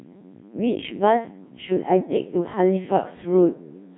which bus should I take to Halifax Road